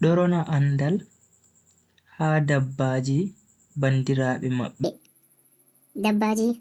do rona andaal ha dabbaaji bandiraabe mabbe. Dabbaaji